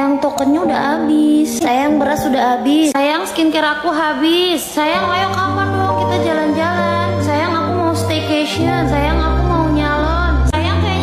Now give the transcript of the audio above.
tokennya udah habis. Sayang, beras sudah habis. Sayang, skincare aku habis. Sayang, ayo kapan dong kita jalan-jalan? Sayang, aku mau staycation. Sayang, aku mau nyalon. Sayang, kayaknya